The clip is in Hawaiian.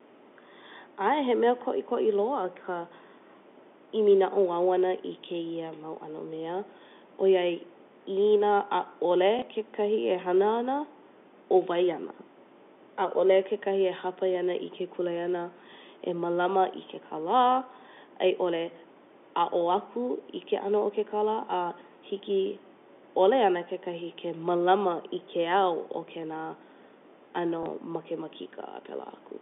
ʻAe, he mea koʻikoʻi loa akā imi naʻauao ana i kēia mau alo mea oiai inā ʻaʻole kekahi e hana ana owai ana ʻaʻole i kekahi hāpai ana i ke kuleana e mālama i ke kālā aiʻole aʻo aku i ke ano o ke kālā a hiki ʻole ana kekahi ke mālama i ke ao o kēnā ano makemakika a pēlā aku.